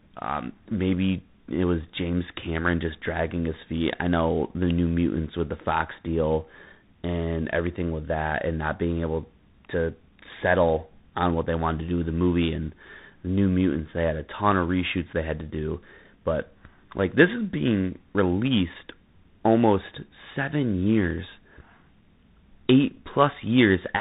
Um, maybe it was James Cameron just dragging his feet. I know the New Mutants with the Fox deal and everything with that, and not being able to settle on what they wanted to do with the movie and the New Mutants. They had a ton of reshoots they had to do, but like this is being released almost seven years, eight plus years